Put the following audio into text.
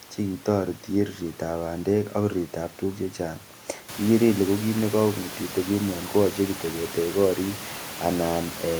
chetoreti eng' ruret ap pandek ara ko tukuk chechang ikere ile ko kiit nikakonget koyochei kityo ketech korik anan